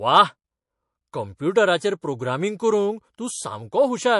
व्वा! कंप्युटराचेर प्रोग्रामिंग करूंक तूं सामको हुशार